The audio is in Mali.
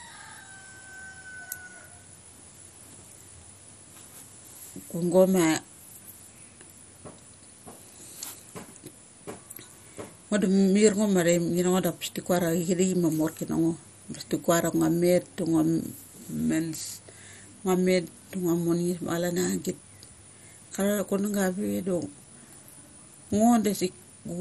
goma. Ngo da mir ma athaimgi na ngo da bes ti kuara chivi chi ma morki na ngo. Abes ti kuar a ngu a met, do ngua mens ngua met monel ma clan agit. Ka tha kunangga vapik do chok ngo dasik gu